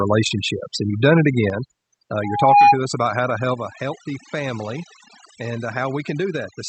relationships. And you've done it again. Uh, you're talking to us about how to have a healthy family, and how we can do that, the